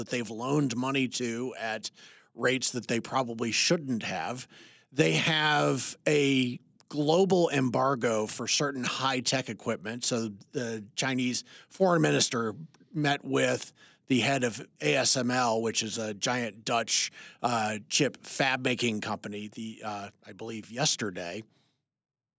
that they've loaned money to at rates that they probably shouldn't have. They have a global embargo for certain high tech equipment. So the Chinese foreign minister met with the head of ASML, which is a giant Dutch uh, chip fab making company, the uh, I believe yesterday.